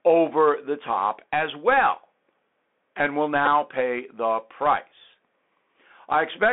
over the top as well and will now pay the price. I expect